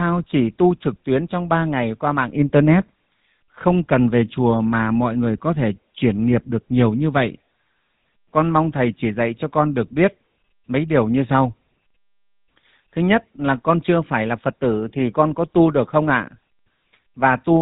sao chỉ tu trực tuyến trong 3 ngày qua mạng Internet không cần về chùa mà mọi người có thể chuyển nghiệp được nhiều như vậy con mong thầy chỉ dạy cho con được biết mấy điều như sau thứ nhất là con chưa phải là phật tử thì con có tu được không ạ và tu